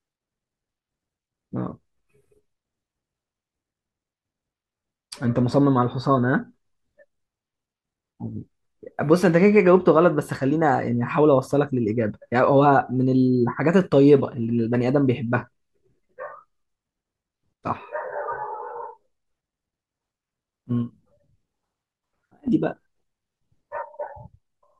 آه. انت مصمم على الحصان ها بص انت كده كده جاوبته غلط بس خلينا يعني احاول اوصلك للاجابه يعني هو من الحاجات الطيبه اللي البني ادم بيحبها صح مم. دي بقى